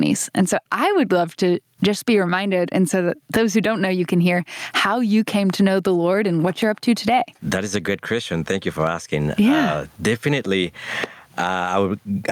And so I would love to just be reminded and so that those who don't know you can hear how you came to know the Lord and what you're up to today. That is a good question. Thank you for asking. Yeah. Uh, definitely uh, I would,